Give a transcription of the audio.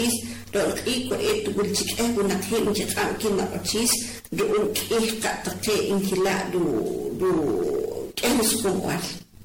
ro'na q'iij kore'eet wula ch k'ieh winaqiib' nkiq'ab' kinaq'wachiis ru'uub' k'ih qa' taqee' nkila' ruu' ruu' k'ieh risuqumb'aal